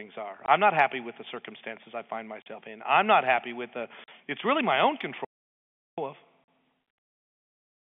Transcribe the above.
things are. I'm not happy with the circumstances I find myself in. I'm not happy with the, it's really my own control go of.